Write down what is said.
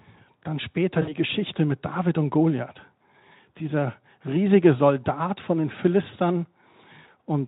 dann später Geschichte mit David und Goliath. Dieser riesige Soldat von den Philistern. Und